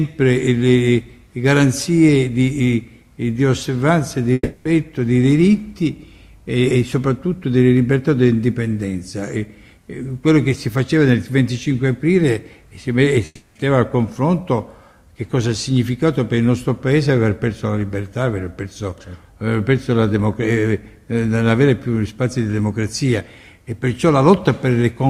sempre le garanzie di, eh, di, osservanza, di rispetto dei diritti e, eh, e soprattutto delle libertà e dell'indipendenza. Eh, quello che si faceva nel 25 aprile e metteva a confronto che cosa ha significato per il nostro paese aver perso la libertà, aver perso, certo. aver perso la democrazia eh, nell'avere più spazi di democrazia e perciò la lotta per